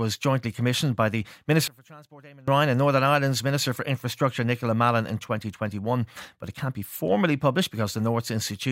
was jointly commissioned by the Minister for Transport, Eamon Ryan, and Northern Ireland's Minister for Infrastructure, Nicola Mallon, in 2021. But it can't be formally published because the North's institutions